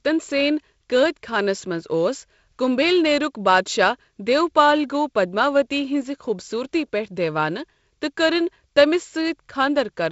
رَتن سین قٲد خانس منٛز اوس، کُمبھلنیرُک بادشاہ دیوپال گوٚو پدماؤتی ہِنٛزِ خُوٗبصوٗرتی پتھ دیوانہٕ تہٕ کٔرٕن تٔمِس سۭتۍ خانٛدر